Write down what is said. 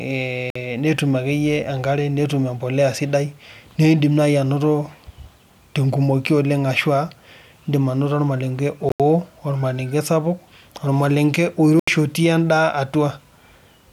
akeyie enkare, netum embolea sidai naa indim nai anoto tenkumoki oleng ashuaa indim anoto ormalenke oo, ormalenke sapuk, ormalenke oiroshi otii endaa atua.